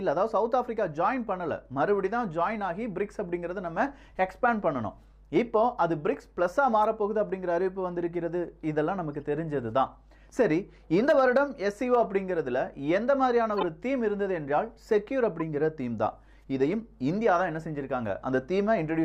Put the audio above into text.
இல்லை அதாவது south Africa join பண்ணலை மறுபடி தான் ஜாயின் ஆகி பிரிக்ஸ் அப்படிங்கிறத நம்ம எக்ஸ்பேண்ட் பண்ணணும் இப்போ அது பிரிக்ஸ் ப்ளஸ்ஸாக மாறப்போகுது அப்படிங்கிற அறிவிப்பு வந்திருக்கிறது இதெல்லாம் நமக்கு தெரிஞ்சது தான் சரி இந்த வருடம் எஸ்இஓ அப்படிங்கிறதுல எந்த மாதிரியான ஒரு தீம் இருந்தது என்றால் செக்யூர் அப்படிங்கிற தீம் தான் இதையும் இந்தியா தான் என்ன செஞ்சிருக்காங்க அந்த தீமை இன்ட்ரடியூஸ்